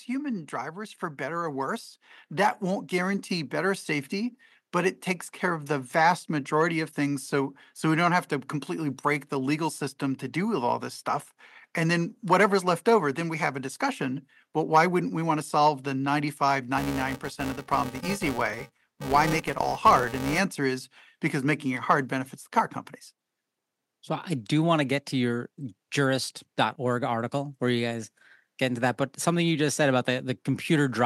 human drivers for better or worse. That won't guarantee better safety, but it takes care of the vast majority of things so so we don't have to completely break the legal system to do with all this stuff and then whatever's left over then we have a discussion but why wouldn't we want to solve the 95 99% of the problem the easy way why make it all hard and the answer is because making it hard benefits the car companies. So I do want to get to your jurist.org article where you guys get into that. But something you just said about the, the computer